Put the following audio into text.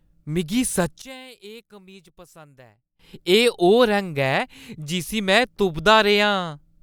मिगी सच्चैं एह् कमीज पसंद ऐ। एह् ओह् रंग ऐ जिस्सी में तुपदा रेहा आं।